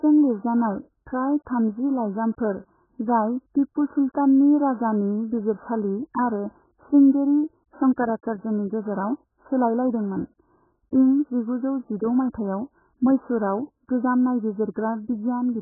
लिरजानाय फ्राय थामजि लाइजामफोर, जाय टिपु सुल्ताननि राजानि बिजिरसालि आरो श्रृंगेरी शंकराचार्यनि गेजेराव सोलाय लायदोंमोन, इं जिगुजौ जिद' माइथायाव मैसुरआव गोजाम नायबिजिरग्रा बिगियान